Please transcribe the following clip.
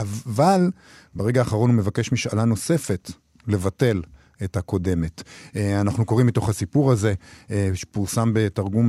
אבל ברגע האחרון הוא מבקש משאלה נוספת, לבטל. את הקודמת. אה, אנחנו קוראים מתוך הסיפור הזה, אה, שפורסם בתרגום